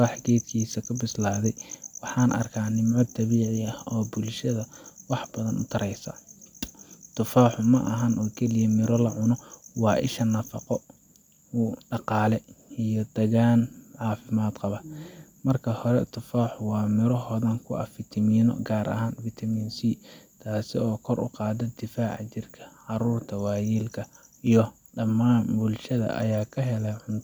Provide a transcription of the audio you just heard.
geedkiisa ka bislaaday, waxaan arkayaa nimco dabiici ah oo bulshada wax badan u taraysa. Tufaaxu ma aha oo keliya miro la cuno – waa isha nafaqo, dhaqaale, iyo deegaan caafimaad qaba. Marka hore, tufaaxu waa miro hodan ku ah fiitamiino, gaar ahaan Vitamin C, taasoo kor u qaadda difaaca jirka. Carruurta, waayeelka, iyo dhammaan bulshada ayaa ka helaya cunto